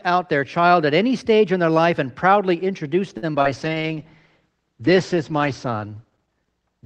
out their child at any stage in their life and proudly introduce them by saying, This is my son,